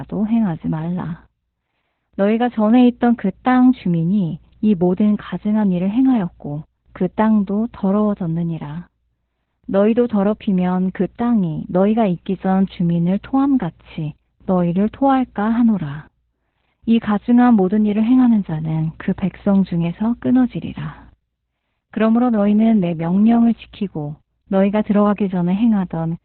행하지 말라. 너희가 전에 있던 그 땅 주민이 이 모든 가증한 일을 행하였고 그 땅도 더러워졌느니라. 너희도 더럽히면 그 땅이 너희가 있기 전 주민을 토함같이 너희를 토할까 하노라. 이 가증한 모든 일을 행하는 자는 그 백성 중에서 끊어지리라. 그러므로 너희는 내 명령을 지키고 너희가 들어가기 전에 행하던